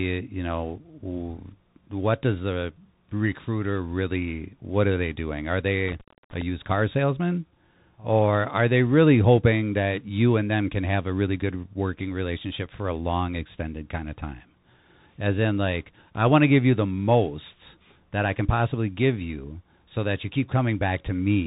you know, what does the recruiter really? What are they doing? Are they used car salesman? Or are they really hoping that you and them can have a really good working relationship for a long, extended kind of time? as in like I want to give you the most that I can possibly give you so that you keep coming back to me.